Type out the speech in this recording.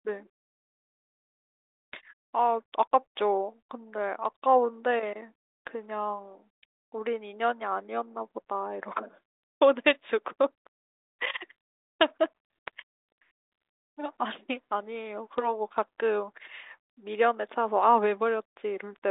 네. 아, 아깝죠. 근데 아까운데 그냥 우린 인연이 아니었나 보다 이러고 보내주고 아니 아니에요. 그러고 가끔 미련에 차서 아, 왜 버렸지 이럴